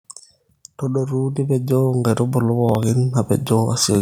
todotu nipejoo nkaitubulu pooki apejoo asioki